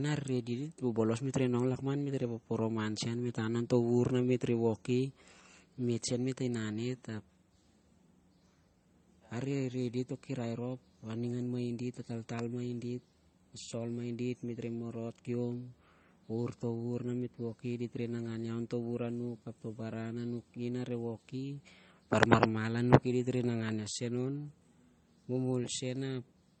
Bobolos na mit a nong au lakman mit re re poroman sen mit re re woki mit sen re inau sen on to wur na mit re re woki mit sen re inau it ap a re re dit toh kirai rop a ning main dit a tal tal main dit a sol main dit mit re morot kiom ur to ur na mit re re woki dit re nangau iau on to ur a nuki ap toh barau ap nuki na re woki bar malmal a nuki dit re nangau iau sen on, molmol sen